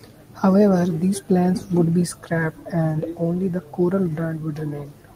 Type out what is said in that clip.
However, these plans would be scrapped, and only the Corel brand would remain.